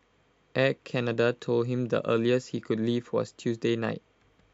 Air Canada told him the earliest he could leave was Tuesday night